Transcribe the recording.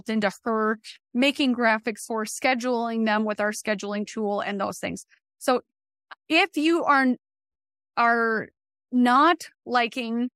into her making graphics for scheduling them with our scheduling tool and those things. So if you are are not liking